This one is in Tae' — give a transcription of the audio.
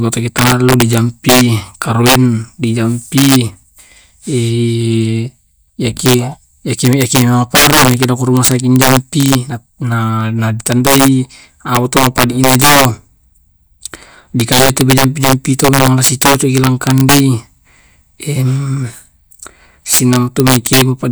te talo dijampi, karoen dijampi yaki yaki maparai mai ki rumah sakit dijampi na na ditandai apa to mapedina jo. Dikanai to majampi-jampi to memang nasi cocok kilang kandei sinamitu maiki mapadi